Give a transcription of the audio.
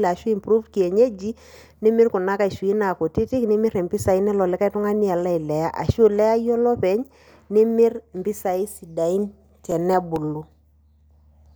anaa improved kienyeji , nimir kuna kashuin aa kutitik , nelo likae tungani alo ailea. Ashu ilea iyie olopeny nimir impisai sidain tenebulu.